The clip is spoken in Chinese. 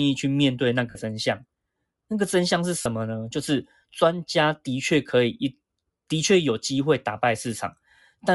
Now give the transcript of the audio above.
意去面对那个真相。那个真相是什么呢？就是专家的确可以一的确有机会打败市场，但